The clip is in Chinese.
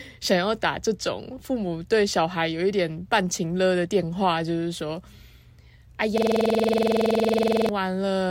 想要打这种父母对小孩有一点半情勒的电话，就是说。哎呀，完了，